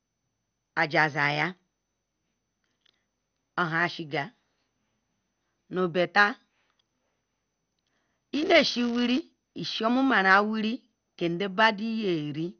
ajau sayal ohan shigal nu beffer inasui wiri ishi wiri ke nde badun yeti